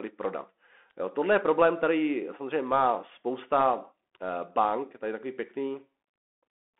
prodat. Jo, tohle je problém, tady samozřejmě má spousta bank, tady takový pěkný